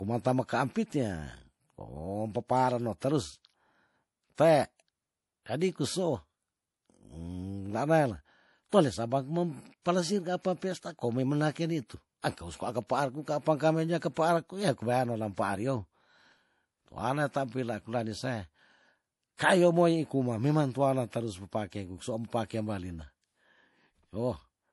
kuman tame keampit yah oh mpeparen no terus te jadi kuso lanaela tole sabak mem pelesir ka apa pesta ko mei menaken nitu angkeus kwa kepaarku ka apang kameja kepaarku ya ku weano laampa ariou tuana ta peila kula dese kayo moi kuma memang tuana terus mepakeng soempakem walina oh